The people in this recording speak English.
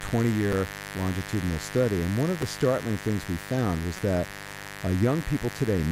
20 year longitudinal study. And one of the startling things we found was that uh, young people today,